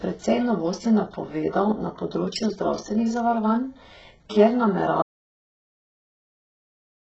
precej novosti napovedal na področju zdravstvenih zavarovanj, kjer nameravajo ambulanto